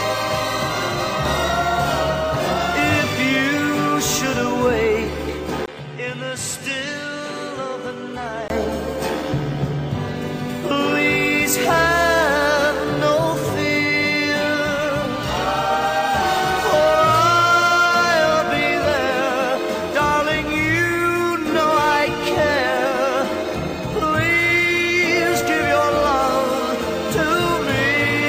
If you should awake in the still of the night Please have